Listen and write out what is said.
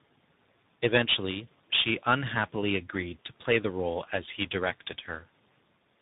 Eventually, she unhappily agreed to play the role as he directed her.